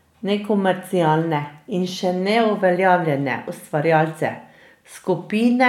nekomercialne in še neuveljavljene ustvarjalce, skupine